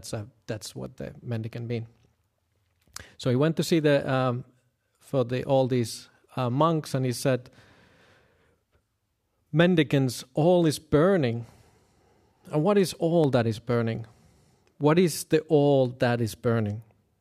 a that's what the mendicant mean. So he went to see the um, for the all these uh, monks, and he said, mendicants, all is burning. And what is all that is burning? What is the all that is burning?